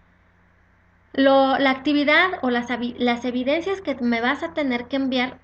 Lo, la actividad o las, evidencias que me vas a tener que enviar